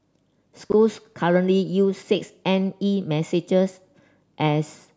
schools currently use six N E messages as